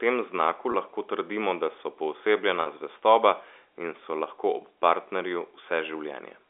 tem znaku lahko trdimo, da so poosebljena zvestoba in so lahko ob partnerju vse življenje.